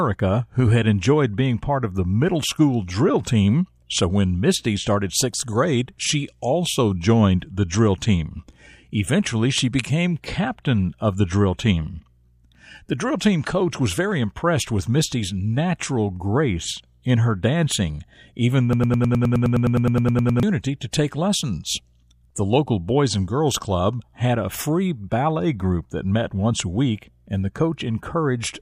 Erica, who had enjoyed being part of the middle school drill team, so when Misty started sixth grade, she also joined the drill team. Eventually, she became captain of the drill team. The drill team coach was very impressed with Misty's natural grace in her dancing, even though opportunity to take lessons. The local Boys and Girls Club had a free ballet group that met once a week and the coach encouraged